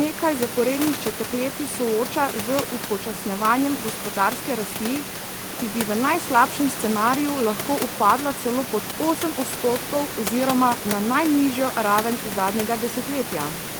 nekaj zaporednih četrtletij sooča z upočasnjevanjem gospodarske rasti, ki bi v najslabšem scenariju lahko upadla celo pod osem odstotkov oziroma na najnižjo raven zadnjega desetletja.